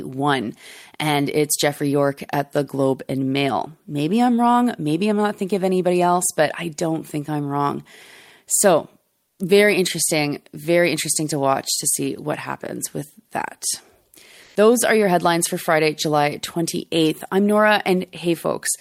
one and it's Geoffrey York at the Globe and Mail. Maybe I'm wrong. Maybe I'm not thinking of anybody else, but I don't think I'm wrong. So, very interesting, very interesting to watch to see what happens with that. Those are your headlines for Friday, July 28th. I'm Nora, and hey, folks,